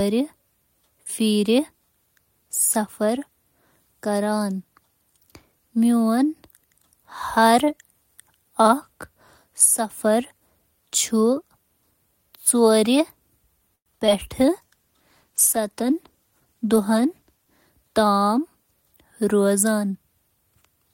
وقتُک سفر کران۔ یہِ ہیٚکہِ اوسط ٪شیٹھ ٪ بٔنِتھ۔